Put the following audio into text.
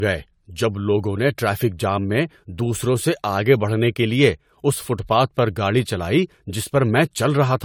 گئے جب لوگوں نے ٹریفک جام میں دوسروں سے آگے بڑھنے کے لیے اس فٹ پاتھ پر گاڑی چلائی جس پر میں چل رہا